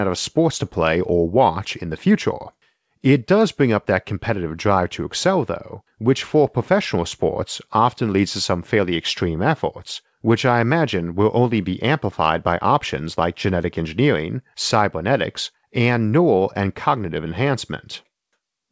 out of sports to play or watch in the future. It does bring up that competitive drive to excel, though, which for professional sports often leads to some fairly extreme efforts, which I imagine will only be amplified by options like genetic engineering, cybernetics, and neural and cognitive enhancement.